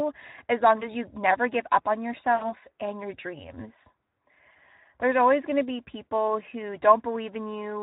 as long as you never give up on yourself and your dreams. There's always going to be people who don't believe in you,